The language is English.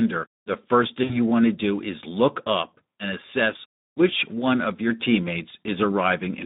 the first thing you want to do is look up and assess which one of your teammates is arriving in